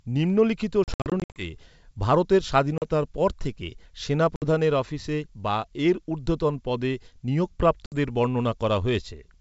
নিম্নলিখিত সারণীতে, ভারতের স্বাধীনতার পর থেকে সেনাপ্রধানের অফিসে বা এর উর্ধ্বতন পদে নিয়োগপ্রাপ্তদের বর্ণনা করা হয়েছে।